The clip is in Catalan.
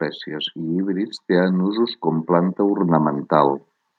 espècies i híbrids tenen usos com planta ornamental.